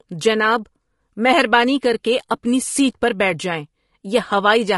جناب، مہربانی کر کے اپنی سیٹ پر بیٹھ جائیں۔ یہ ہوائی